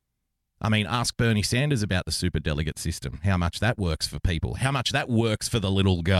I mean, ask Bernie Sanders about the super delegate system, how much that works for people, how much that works for the little